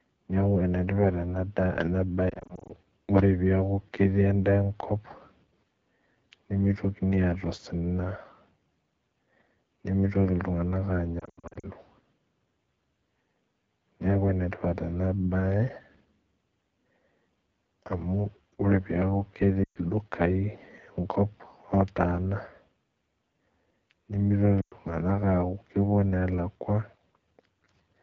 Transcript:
neakubenetipat enabae amu ore peaku keaku ketii endaa enkop nimitoki aata osina nimitoki ltunganak anyamalu neaku enetipat enabae amu ore peaku ketii ldukai enkop otaana nimitoki ltunganak aaku kepuo nelakwa